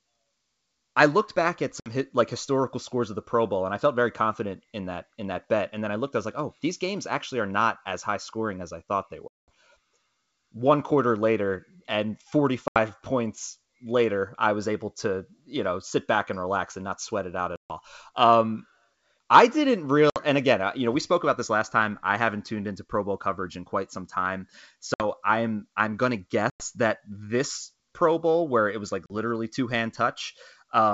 I looked back at some hit, like historical scores of the Pro Bowl, and I felt very confident in that in that bet. And then I looked, I was like, oh, these games actually are not as high scoring as I thought they were. One quarter later, and forty five points later, I was able to, you know, sit back and relax and not sweat it out at all. Um, I didn't real, and again, uh, you know, we spoke about this last time. I haven't tuned into Pro Bowl coverage in quite some time, so I'm I'm gonna guess that this Pro Bowl, where it was like literally two hand touch, um,